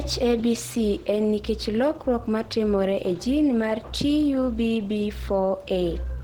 H ABC en nikech lokruok ma timore e jin mar TUBB4A.